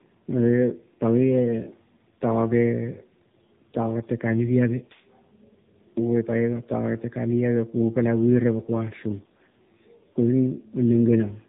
toge, toge te kaliave goge pagoi toge te kaliave kuogo pele buereve kuang song. Koing neng geniong